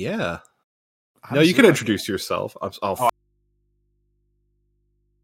yeah I'm no you can introduce yourself I'm, oh, oh